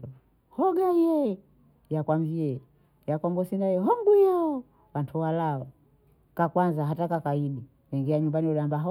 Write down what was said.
hogaiye ya kwa mvyee, ya kwa mgosi nayo hambuya wantu walala kakwanza hata kakayidi waingia nyumbani wamba